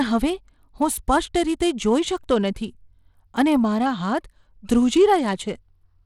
હવે હું સ્પષ્ટ રીતે જોઈ શકતો નથી અને મારા હાથ ધ્રુજી રહ્યા છે.